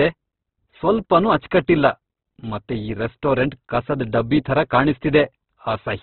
ಸ್ವಲ್ಪನೂ ಅಚ್ಚ್ಕಟ್ಟಿಲ್ಲ ಮತ್ತೆ ಈ ರೆಸ್ಟೋರೆಂಟ್ ಕಸದ್ ಡಬ್ಬಿ ಥರ ಕಾಣಿಸ್ತಿದೆ, ಅಸಹ್ಯ!!